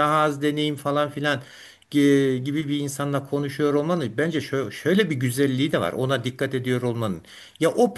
daha az deneyim falan filan gi- gibi bir insanla konuşuyor olmanın bence şö- şöyle bir güzelliği de var. Ona dikkat ediyor olmanın. Ya o